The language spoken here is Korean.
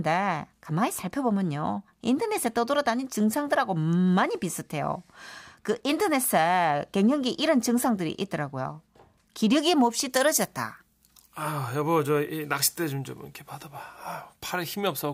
하는데 가만히 살펴보면요 인터넷에 떠돌아다닌 증상들하고 많이 비슷해요. 그 인터넷에 갱년기 이런 증상들이 있더라고요. 기력이 몹시 떨어졌다. 아 여보 저 낚싯대 좀 좀 이렇게 받아봐. 아유, 팔에 힘이 없어갖고